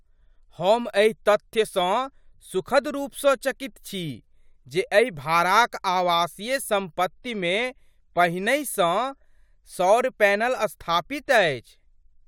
हम एही तथ्यसँ सुखद रूपसँ चकित छी जे एहि भाड़ाक आवासीय सम्पतिमे पहिनेसँहि सौर पैनल स्थापित अछि।